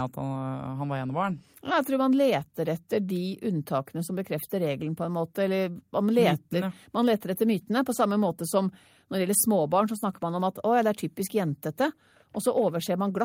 at han, han, var enebarn. Jeg tror man leter etter de unntakene som bekrefter regelen, på en måte. Eller man leter, man leter etter mytene, på samme måte som når det gjelder småbarn, så snakker man om at å, det er typisk jentete. Og så overser man